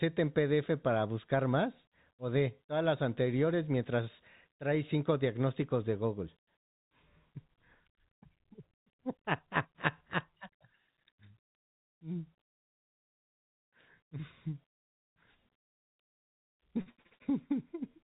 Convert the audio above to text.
receta en PDF para buscar más? O D, todas las anteriores mientras trae cinco diagnósticos de Google. Mm,